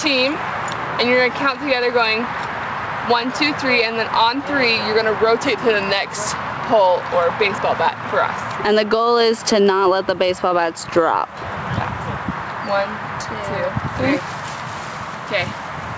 team and you're going to count together going one, two, three, and then on three, you're going to rotate to the next pole or baseball bat for us. And the goal is to not let the baseball bats drop. One, two, two three. Okay.